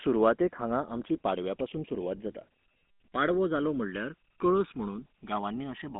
सुरवातेक हांगा आमची पाडव्यापसून सुरवात जाता. पाडवो जालो म्हणल्यार, कळस म्हणून, गावांनी अशे